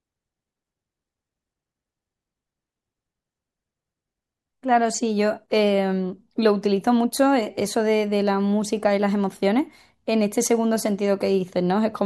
Claro, sí, yo em, lo utilizo mucho, e- eso de, de la música y las emociones, en este segundo sentido que dices, ¿no? Es